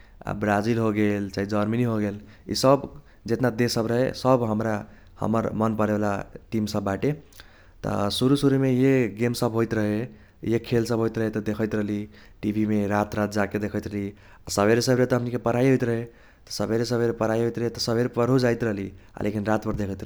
आब ब्राजील होगेल चाही जर्मनी होगेल ईसब जेतना देश सब रहे सब हम्रा हमार मन परेवाला टीम सब बाटे । त सुरूसुरूमे इहे गेम सब होइत रहे इहे खेल सब होइत रहे त देखैत रहली टिभीमे रात रात जाक्के देखैत रहली । सबेरे सबेरे त हानिके पर्हाइ होइत रहे, त सबेरे सबेरे पर्हाइ होइत रहे त सबेरे पर्हुजाइत रहली आ लेकिन रातभर देखैत